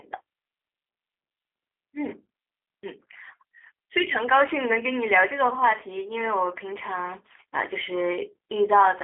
的。嗯嗯。非常高兴能跟你聊这个话题，因为我平常啊、呃就是遇到